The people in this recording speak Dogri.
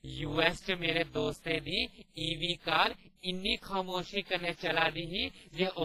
यूऐस्स च मेरे दोस्तै दी ईवी कार इन्नी खमोशी कन्नै चला दी ही जे